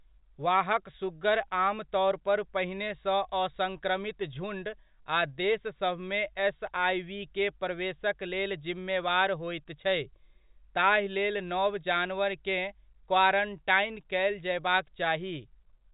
वाहक सुग्गर आमतौर पर पहिनेसँ असंक्रमित झुंड आ देशसभमे एसआइवीक प्रवेशक लेल जिम्मेवार होइत छै, ताहिलेल नव जानवरकेँ क्वारंटाइन कयल जयबाक चाही।